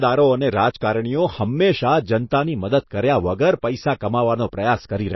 અને રાજકારણીઓ હંમેશા જનતાની મદદ કર્યા વગર પૈસા કમાવાનો પ્રયાસ કરી